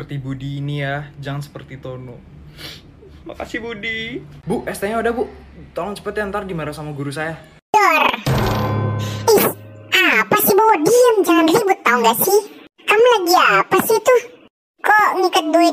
seperti Budi ini ya, jangan seperti Tono. Makasih Budi. Bu, ST-nya udah bu. Tolong cepet ya ntar dimarah sama guru saya. Dor. Ih, apa sih bu? Diam, jangan ribut tau gak sih? Kamu lagi apa sih itu? Kok ngikat duit